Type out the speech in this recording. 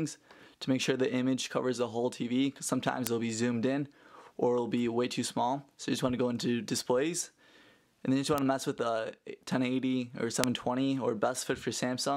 to make sure the image covers the whole TV, because sometimes it'll be zoomed in or it'll be way too small. So you just wanna go into displays, and then you just want to mess with a 1080 or 720 or best fit for Samsung.